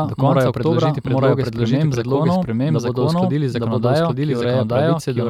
Do konca oktobra morajo predložiti predloge sprememb zakonov, da bodo uskladili zakonodajo, ki